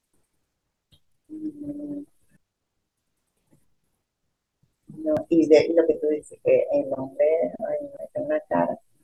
No, y, de, y lo que tú dices, que el hombre, ay, no, tiene una cara.